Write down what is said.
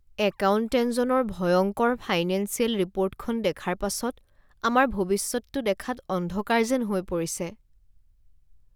একাউণ্টেণ্টজনৰ ভয়ংকৰ ফাইনেঞ্চিয়েল ৰিপৰ্টখন দেখাৰ পাছত আমাৰ ভৱিষ্যতটো দেখাত অন্ধকাৰ যেন হৈ পৰিছে।